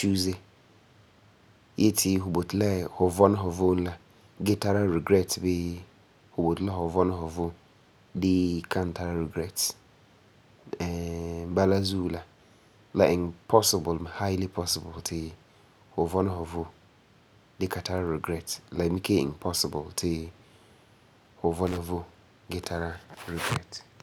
choose yeti fu boti fu vɔna fu vom la gee tara regret bii fu boti la fu bɔna fu vom gee dee kan tara regrets. bala zuo la, la iŋɛ possible mɛ, highly possible ti fu vɔna fu vom gee ka tara regret, la mi kelum possible ti fu bɔna vom gee tara regrets.